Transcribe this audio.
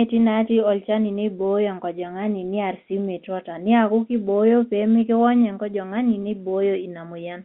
neeti naatii olchani neibooyo enkajang'ani neer sii metuata, neeku keibooyo pee mekiony enkajang'ani neibooyo ina mweyian